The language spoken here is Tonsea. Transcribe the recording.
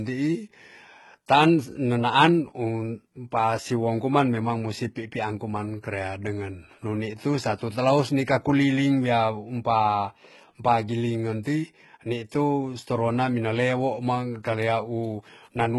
ti'i. tan nenaan un pa siwon koman memang musi pi pian kuman kerea dengen. nuni tu sa tu telaos nika kuliling wia umpa gilingen ti. nitu torona wina lewo mang karea u